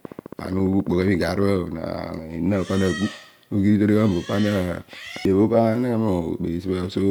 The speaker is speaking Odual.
ukpo kuabe miigarri obho agu ibebh o pobho aneghe mobebh so ami